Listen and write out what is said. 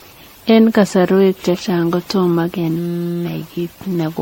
Eng kasarwek chechang kotomoo kenai kiit